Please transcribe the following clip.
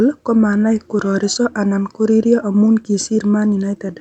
ko manai kororiso anan koririo amu kisiir Man United''